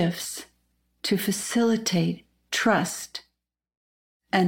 gifts to facilitate trust and